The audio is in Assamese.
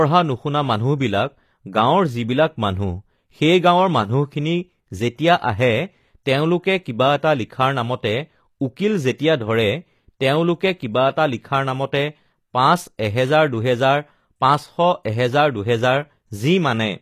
নপঢ়া-নুশুনা মানুহবিলাক গাঁৱৰ যিবিলাক মানুহ সেই গাঁৱৰ মানুহখিনি যেতিয়া আহে তেওঁলোকে কিবা এটা লিখাৰ নামতে উকিল যেতিয়া ধৰে তেওঁলোকে কিবা এটা লিখাৰ নামতে পাঁচ এহেজাৰ দুহেজাৰ পাঁচশ এহেজাৰ দুহেজাৰ যি মানে